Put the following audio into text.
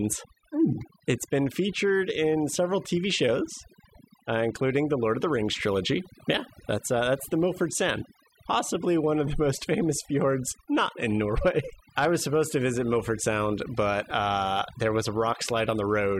Ooh. It's been featured in several TV shows, uh, including the Lord of the Rings trilogy. Yeah, that's uh, that's the Milford Sound, possibly one of the most famous fjords not in Norway. I was supposed to visit Milford Sound, but uh, there was a rock slide on the road,